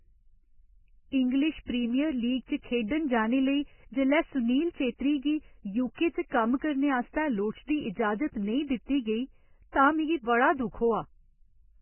English Premier League च खेढन जाने लेई जेल्लै सुनील छेत्री गी यूके च कम्म करने आस्तै लोड़चदी इजाजत नेईं दित्ती गेई तां मिगी बड़ा दुख होआ।